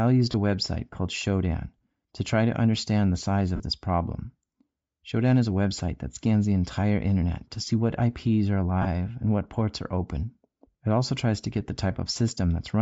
used a website called Shodan to try to understand the size of this problem. Shodan is a website that scans the entire internet to see what IPs are alive and what ports are open. It also tries to get the type of system that's